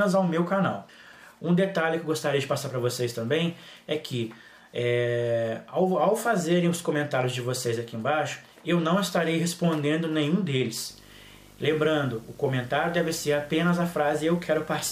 ao meu canal. Um detalhe que eu gostaria de passar para vocês também é que é, ao, ao fazerem os comentários de vocês aqui embaixo, eu não estarei respondendo nenhum deles. Lembrando, o comentário deve ser apenas a frase eu quero